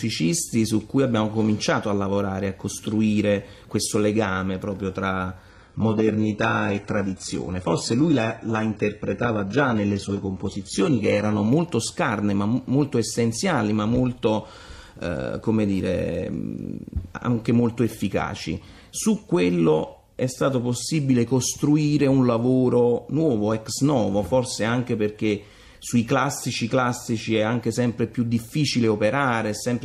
musicisti su cui abbiamo cominciato a lavorare, a costruire questo legame proprio tra modernità e tradizione. Forse lui la, la interpretava già nelle sue composizioni che erano molto scarne, ma molto essenziali, ma molto, eh, come dire, mm, anche molto efficaci su quello è stato possibile costruire un lavoro nuovo, ex novo, forse anche perché sui classici classici è anche sempre più difficile operare, è sempre